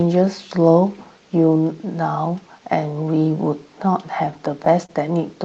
changes slow you now and we would not have the best technique